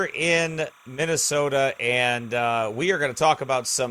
in Minnesota, and uh, we are going to talk about some